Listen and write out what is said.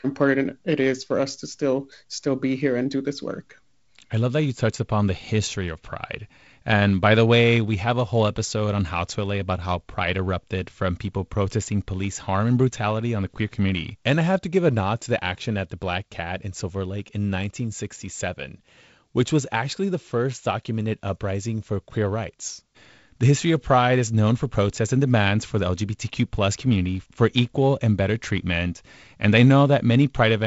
important it is for us to still still be here and do this work. I love that you touched upon the history of Pride. And by the way, we have a whole episode on How to LA about how pride erupted from people protesting police harm and brutality on the queer community. And I have to give a nod to the action at the Black Cat in Silver Lake in 1967, which was actually the first documented uprising for queer rights. The history of Pride is known for protests and demands for the LGBTQ plus community for equal and better treatment, and I know that many Pride